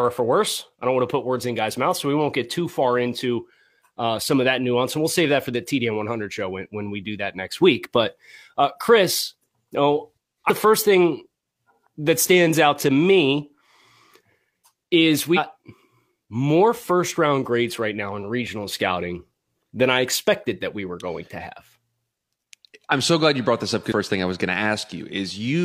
or for worse. I don't want to put words in guys' mouths, so we won't get too far into uh, some of that nuance, and we'll save that for the TDN 100 show when, when we do that next week. But uh, Chris, you know, the first thing that stands out to me is we've got more first round grades right now in regional scouting than I expected that we were going to have. I'm so glad you brought this up because first thing I was going to ask you. Is you,